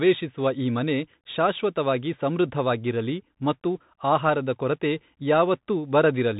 ಪ್ರವೇಶಿಸುವ ಈ ಮನೆ ಶಾಶ್ವತವಾಗಿ ಸಮೃದ್ಧವಾಗಿರಲಿ ಮತ್ತು ಆಹಾರದ ಕೊರತೆ ಯಾವತ್ತೂ ಬರದಿರಲಿ.